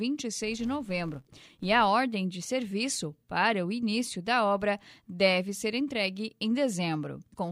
26 de novembro, e a ordem de serviço para o início da obra deve ser entregue em dezembro.